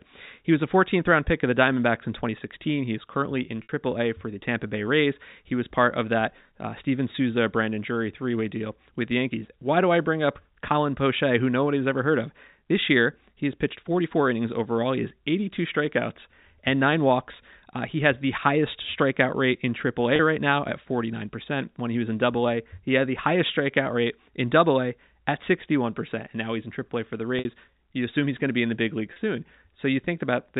He was a 14th round pick of the Diamondbacks in 2016. He is currently in AAA for the Tampa Bay Rays. He was part of that uh, Steven Souza, Brandon Drury three way deal with the Yankees. Why do I bring up Colin Poche, who nobody's ever heard of? This year, he has pitched 44 innings overall. He has 82 strikeouts and nine walks. Uh, he has the highest strikeout rate in AAA right now at 49%. When he was in AA, he had the highest strikeout rate in AA at 61%. And now he's in AAA for the Rays. You assume he's going to be in the big league soon. So you think about